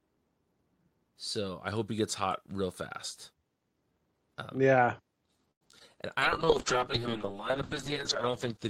So I hope he gets hot real fast. Um, yeah. And I don't know if dropping him in the lineup is the answer. I don't think that